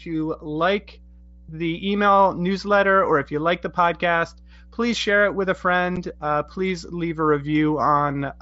you like the email newsletter or if you like the podcast, please share it with a friend. Uh, please leave a review on